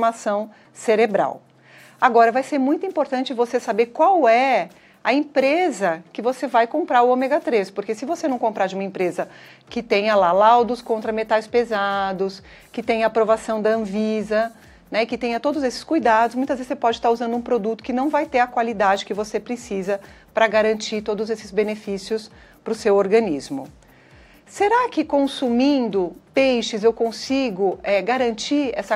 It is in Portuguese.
formação cerebral. Agora, vai ser muito importante você saber qual é a empresa que você vai comprar o ômega 3, porque se você não comprar de uma empresa que tenha lá laudos contra metais pesados, que tenha aprovação da Anvisa, né, que tenha todos esses cuidados. Muitas vezes você pode estar usando um produto que não vai ter a qualidade que você precisa para garantir todos esses benefícios para o seu organismo. Será que consumindo peixes eu consigo é, garantir essa